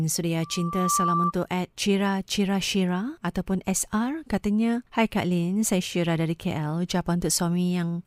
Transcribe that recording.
Lin Surya Cinta. Salam untuk at Cira Cira Shira ataupun SR. Katanya, Hai Kak Lin, saya Shira dari KL. Ucapan untuk suami yang